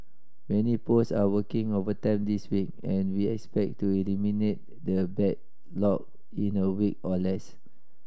many post are working overtime this week and we expect to eliminate the backlog in a week or less